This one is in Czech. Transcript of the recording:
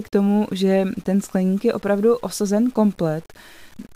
k tomu, že ten skleník je opravdu osazen komplet